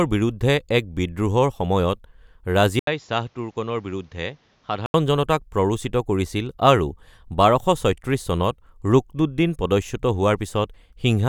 বিৰুদ্ধে এক বিদ্ৰোহৰ সময়ত ৰাজিয়াই শ্বাহ তুৰ্কনৰ বিৰুদ্ধে সাধাৰণ জনতাক প্ৰৰোচিত কৰিছিল, আৰু ১২৩৬ চনত ৰুকনুদ্দিন পদচ্যুত হোৱাৰ পিছত